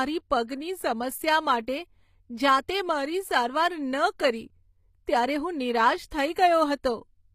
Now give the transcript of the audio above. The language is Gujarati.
મારા પગની સમસ્યા માટે જાતે મારી સારવાર ન કરી, ત્યારે હું નિરાશ થઈ ગયો હતો.